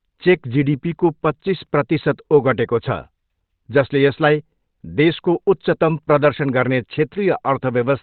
check जिडिपीको पच्चिस प्रतिसत ओगटेको छ, जसले यसलाई देशको उच्चतम प्रदर्शन गर्ने क्षेत्रीय अर्थव्यवस्था